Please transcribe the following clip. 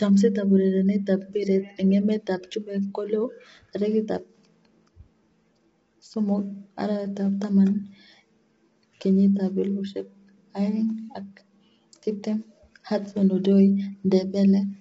Chomset ab urerenet ab mbiret eng emet ab chumbek kolo 03.10.2020: Hudson-Odoi, Dembele,